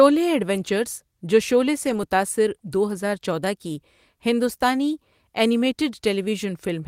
شعلے adventures, جو شعلے سے متاثر دو ہزار چودہ کی ہندوستانی animated television film